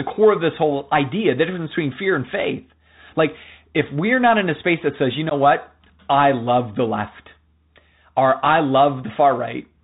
core of this whole idea the difference between fear and faith. Like, if we're not in a space that says, you know what, I love the left, or I love the far right,